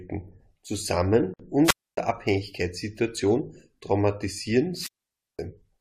wirken, zusammen und der Abhängigkeitssituation traumatisieren